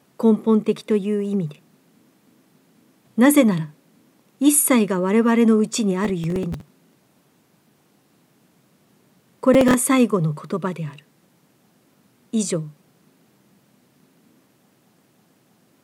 根本的という意味でなぜなら一切が我々のうちにあるゆえにこれが最後の言葉である以上